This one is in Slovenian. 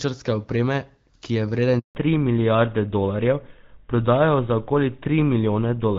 smučarske opreme, ki je vreden tri milijarde dolarjev, prodajo za okoli tri milijone dolarjev.